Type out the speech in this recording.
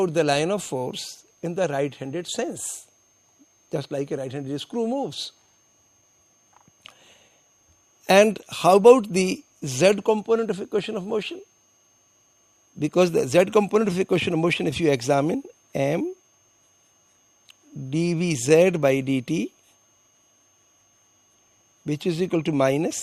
the line of force in the right-handed sense, just like a right-handed screw moves. And how about the z component of equation of motion because the z component of equation of motion if you examine m dvz by dt which is equal to minus